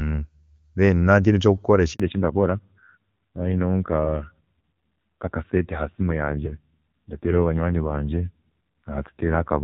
then nabantiine ekyokukora ekindi ekindakora, naaba nyinemu nkakasente hasimu yangye nteerereho banywaani bangye turagyenda tuteere